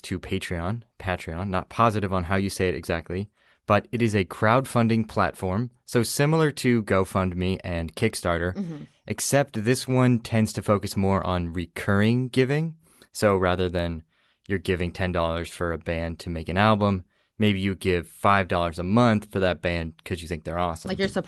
to Patreon, Patreon, not positive on how you say it exactly but it is a crowdfunding platform, so similar to GoFundMe and Kickstarter, mm-hmm. except this one tends to focus more on recurring giving. So rather than you're giving $10 for a band to make an album, maybe you give $5 a month for that band because you think they're awesome. Like you're